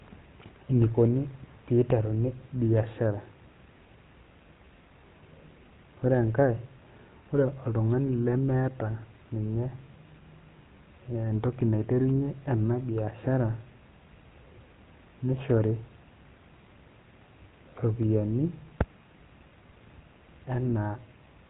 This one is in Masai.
enikoni piteruni biashara ore enkae ore oltung'ani lemeeta ninye entoki naiterunyie ena biashara nishori iropiani enaa